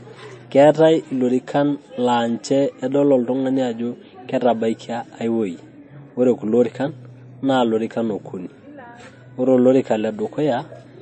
keetae ilorikan laa ninche edol oltung'ani ajo ketabaikia ai wuei, ore kulo orikan naa ilorikan okuni, ore olorika le dukuya